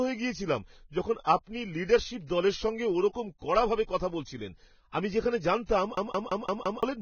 হয়ে গেছিলাম, যখন আপনি লিডারশীপ দলের সঙ্গে ওরকম কড়াভাবে কথা বলেছিলেন, আমি যেখানে জানতাম বলেন